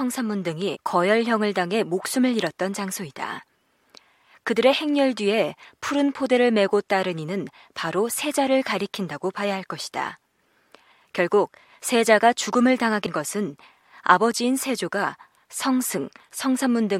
성산문 등이 거열형을 당해 목숨을 잃었던 장소이다. 그들의 행렬 뒤에 푸른 포대를 메고 따른 이는 바로 세자를 가리킨다고 봐야 할 것이다. 결국 세자가 죽음을 당하게 것은 아버지인 세조가 성승, 성삼문